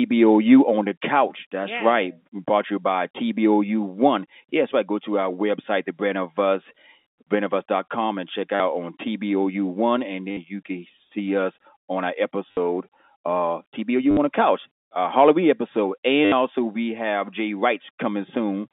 TBOU on the couch. That's yeah. right. Brought to you by TBOU One. Yes, yeah, right. Go to our website, The Brand of Us brandofus.com and check out on TBOU1. And then you can see us on our episode, uh, TBOU on the Couch, uh, Halloween episode. And also, we have Jay Wrights coming soon,